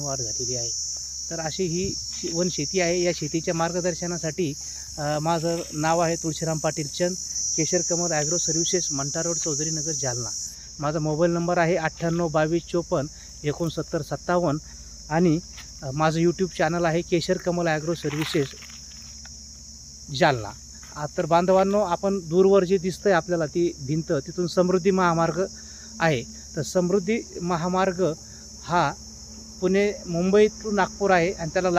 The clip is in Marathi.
वाढ झालेली आहे तर अशी ही वन शेती आहे या शेतीच्या मार्गदर्शनासाठी माझं नाव आहे Tulshiram Patil Chand Keshar Kamal agro services Mantha road Chaudhari Nagar Jalna माझा मोबाईल नंबर आहे अठ्ठ्याण्णव बावीस चोपन्न एकोणसत्तर सत्तावन्न आणि माझं यूट्यूब चॅनल आहे केशर कमल ॲग्रो सर्व्हिसेस जालना तर बांधवांनो आपण दूरवर जी दिसतं आहे आपल्याला ती भिंत तिथून समृद्धी महामार्ग आहे तर समृद्धी महामार्ग हा पुणे मुंबई टू नागपूर आहे आणि त्याला